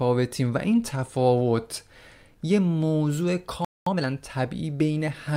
متفاوتیم و این تفاوت یه موضوع کاملا طبیعی بین